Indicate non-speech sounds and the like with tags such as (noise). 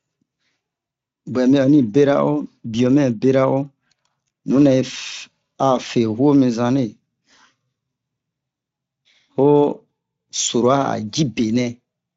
buwɛ me onni bera o biyo mɛ bera o nunɛ a (noise) fe huwo mi zanle ho sura a ji benɛ